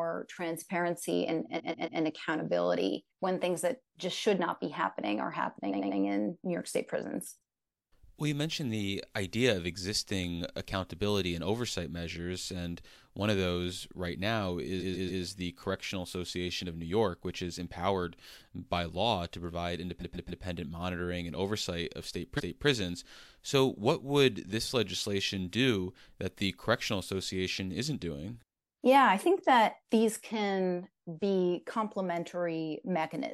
more transparency and, and accountability when things that just should not be happening are happening in New York State prisons. Well, you mentioned the idea of existing accountability and oversight measures, and one of those right now is the Correctional Association of New York, which is empowered by law to provide independent monitoring and oversight of state prisons. So, what would this legislation do that the Correctional Association isn't doing? Yeah, I think that these can be complementary mechanisms.